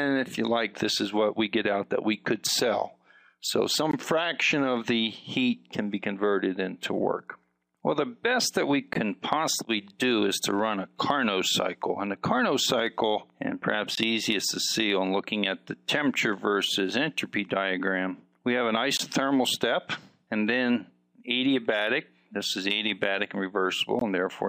if you like, this is what we get out that we could sell. So some fraction of the heat can be converted into work. Well, the best that we can possibly do is to run a Carnot cycle. And the Carnot cycle, and perhaps easiest to see on looking at the temperature versus entropy diagram, we have an isothermal step, and then adiabatic. This is adiabatic and reversible, and therefore